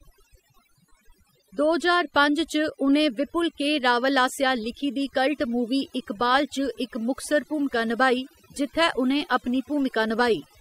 दो ज्हार पंज च, उ'नें विपुल दे रावल आस्सेआ लिखी दी कल्ट मूवी इकबाल च इक मुखसर भूमिका नभाई, जित्थै उ'नें अपनी भूमिका नभाई।